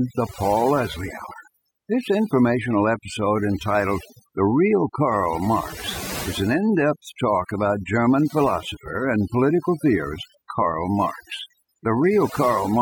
the Paul Leslie Hour. This informational episode, entitled The Real Karl Marx, is an in depth talk about German philosopher and political theorist Karl Marx. The Real Karl